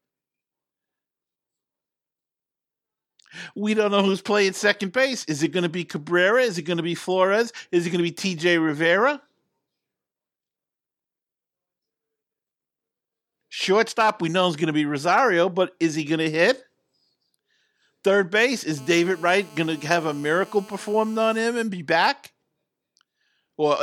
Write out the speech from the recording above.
We don't know who's playing second base. Is it going to be Cabrera? Is it going to be Flores? Is it going to be TJ Rivera? Shortstop, we know is going to be Rosario, but is he going to hit? Third base, is David Wright going to have a miracle performed on him and be back? Or